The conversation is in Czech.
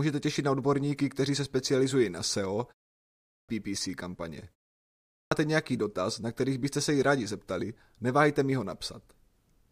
můžete těšit na odborníky, kteří se specializují na SEO PPC kampaně. máte nějaký dotaz, na kterých byste se jí rádi zeptali, neváhejte mi ho napsat.